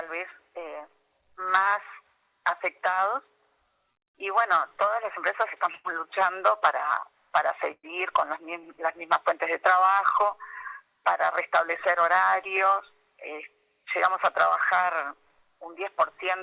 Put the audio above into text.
vez eh, más afectados y bueno, todas las empresas estamos luchando para, para seguir con las mismas fuentes de trabajo, para restablecer horarios. Eh, llegamos a trabajar un 10%,